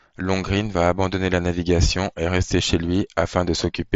Longrine va abandonner la navigation et rester chez lui afin de s'occuper